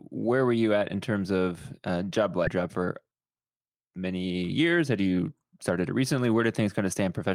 where were you at in terms of uh, job life? job for many years? Had you started it recently? Where did things kind of stand professionally